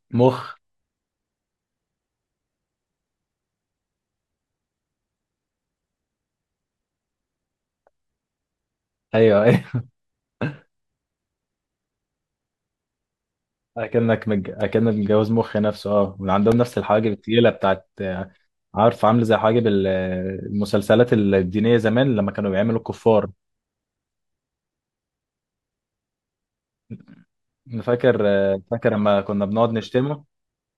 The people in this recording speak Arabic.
مخ ايوه ايوه اكنك مج... اكنك متجوز مخ نفسه اه وعندهم نفس الحواجب التقيله بتاعت آه، عارف عامله زي حواجب ال- المسلسلات الدينيه زمان لما كانوا بيعملوا الكفار فاكر آه، فاكر لما كنا بنقعد نشتمه